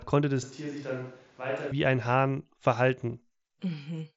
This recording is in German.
konnte das Tier sich dann weiter wie ein Hahn verhalten. Mhm.